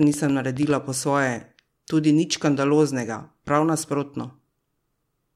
nisem naredila po svoje, tudi nič škandaloznega, prav nasprotno!